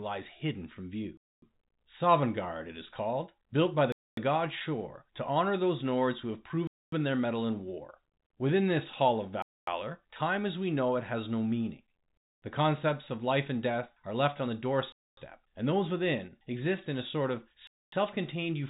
lies hidden from view. Sovngarde it is called, built by the god Shor to honor those Nords who have proven their mettle in war. Within this Hall of Valor, time as we know it has no meaning. The concepts of life and death are left on the doorstep, and those within exist in a sort of self contained